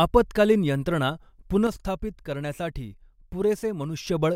आपत्कालीन यंत्रणा पुनःस्थापित करण्यासाठी पुरेसे मनुष्यबळ